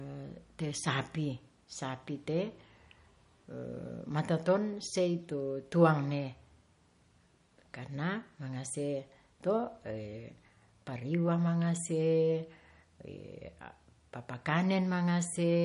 te sapi, sapi te mataton sei tu tuangne karna mangase to pariwa mangase papakanen mangase,